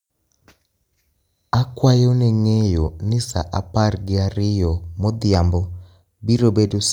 Akwayo neng'eyo ni sa apar gi ariyo modhiambo biro bedo